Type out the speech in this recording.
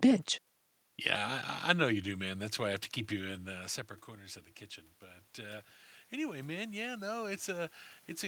bitch. Yeah, I, I know you do, man. That's why I have to keep you in uh, separate corners of the kitchen. But uh, anyway, man, yeah, no, it's a, it's